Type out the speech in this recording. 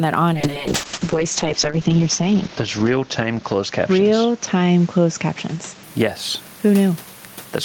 that on and it voice types everything you're saying. There's real time closed captions. Real time closed captions. Yes. Who knew? That's